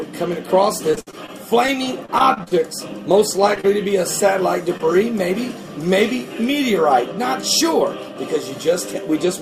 coming across this. Flaming objects, most likely to be a satellite debris, maybe, maybe meteorite. Not sure because you just we just